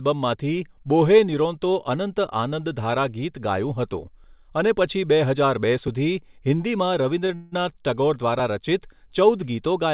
આલ્બમમાંથી 'બોહે નિરોંતો અનંત આનંદધારા' ગીત ગાયું હતું અને પછી બે હજાર બે સુધી હિન્દીમાં રવિન્દ્રનાથ ટાગોર દ્વારા રચિત ચૌદ ગીતો